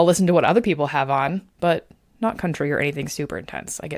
listen to what other people have on, but not country or anything super intense. I get